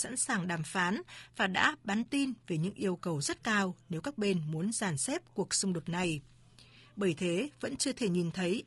sẵn sàng đàm phán và đã bắn tin về những yêu cầu rất cao nếu các bên muốn giàn xếp cuộc xung đột này. Bởi thế, vẫn chưa thể nhìn thấy